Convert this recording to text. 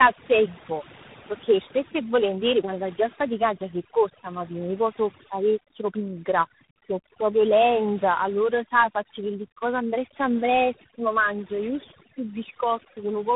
dal tempo, pecchè spesso e volentieri quann aggia ji 'a faticà aggia fa 'e corse 'a matin, ij pò so parecchio pigra, so proprio lenta. Allora saj, faccio chelli cos ambress ambress, m' mangio justo doje biscotti cu nu poc